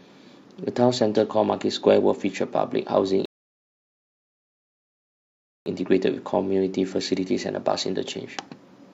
a town centre called Market Square will feature public housing integrated with community facilities and a bus interchange